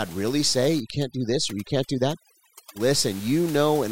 God really say you can't do this or you can't do that? Listen, you know and